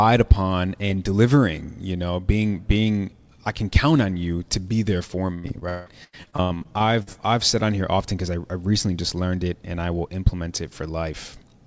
upon and delivering you know being being I can count on you to be there for me, right? Um, I've I've said on here often because I, I recently just learned it and I will implement it for life.